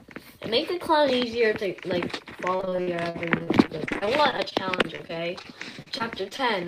Make the clown easier to like follow your every move because I want a challenge, okay? Chapter 10,